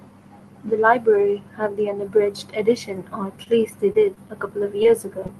The library have the unabridged edition, or at least they did a couple of years ago.